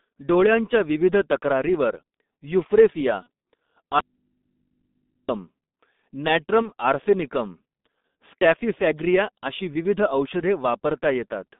डोळ्यांच्या विविध तक्रारीवर Euphrasia, Nitricum, Natrum Arsenicum, Staphysagria अशी विविध औषधे वापरता येतात.